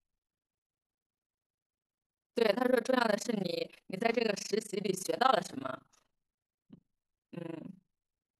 对，他说重要的是你你在这个实习里学到了什么。嗯，